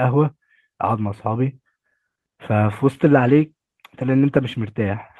قهوة اقعد مع اصحابي ففي وسط اللي عليك تلاقي ان انت مش مرتاح